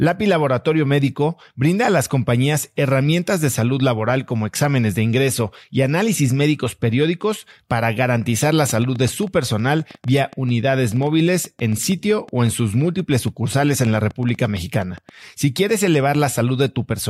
LAPI Laboratorio Médico brinda a las compañías herramientas de salud laboral como exámenes de ingreso y análisis médicos periódicos para garantizar la salud de su personal vía unidades móviles en sitio o en sus múltiples sucursales en la República Mexicana. Si quieres elevar la salud de tu